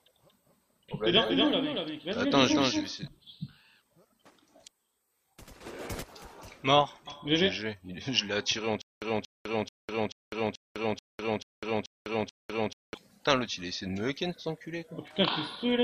est dans ton dos là, mec. Attends, je vais essayer. Mort. GG. Je l'ai attiré en Putain, l'autre, il a essayé de me hacker, cet enculé, quoi. Oh putain, c'est te la